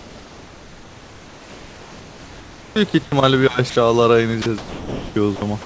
Büyük ihtimalle bir aşağılara ineceğiz o zaman.